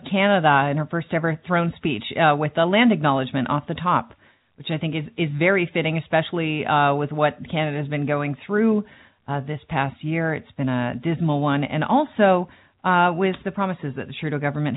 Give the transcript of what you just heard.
Canada, in her first ever throne speech uh, with a land acknowledgement off the top, which I think is, is very fitting, especially uh, with what Canada has been going through uh, this past year. It's been a dismal one. And also, uh, with the promises that the Trudeau government